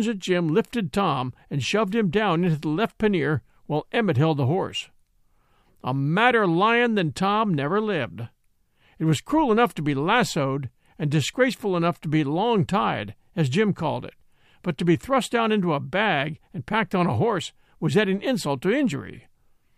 and Jim lifted Tom and shoved him down into the left pannier while Emmett held the horse. A madder lion than Tom never lived. It was cruel enough to be lassoed, and disgraceful enough to be long tied, as Jim called it, but to be thrust down into a bag and packed on a horse was adding insult to injury.